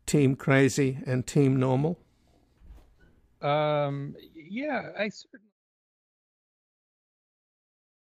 team crazy and team normal? Um, yeah, I certainly think you could. Uh, you